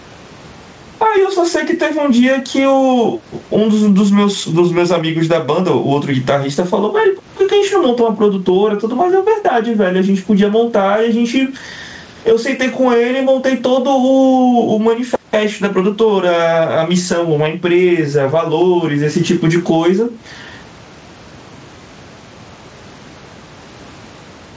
Aí eu só sei que teve um dia que o, um dos, dos meus, dos meus amigos da banda, o outro guitarrista, falou, velho, por que a gente não montou uma produtora? e Tudo mais é verdade, velho. A gente podia montar e a gente Eu sentei com ele e montei todo o, o manifesto da produtora, a, a missão, uma empresa, valores, esse tipo de coisa.